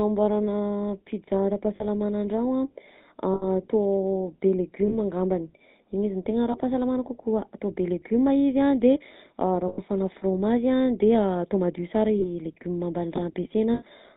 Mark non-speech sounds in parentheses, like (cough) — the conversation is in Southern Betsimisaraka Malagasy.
agnamboarana pizza ara-pahasalamana an-dragno a: atao be legioma angambany, igny izy no tegna ara-pahasalamana kokoa, atao be legioma izy a de (hesitation) rakofana frômazy a de atao madio sara i legioma mban'ny raha ampiasaina